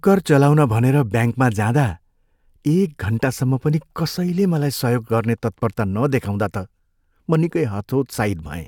Locker चलाउन भनेर ब्याङ्कमा जाँदा एक घन्टासम्म पनि कसैले मलाई सहयोग गर्ने तत्परता नदेखाउँदा त म निकै हतोत्साहित भएँ।